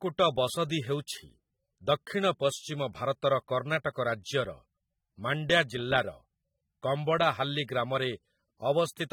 ବସଦୀ ହେଉଛି 'ଦକ୍ଷିଣ ପଶ୍ଚିମ' ଭାରତର କର୍ଣ୍ଣାଟକ ରାଜ୍ୟର ମାଣ୍ଡ୍ୟା ଜିଲ୍ଲାର କମ୍ବଡାହାଲ୍ଲି ଗ୍ରାମରେ ଅବସ୍ଥିତ